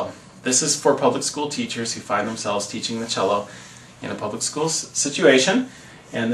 This is for public school teachers who find themselves teaching the cello in a public school situation. And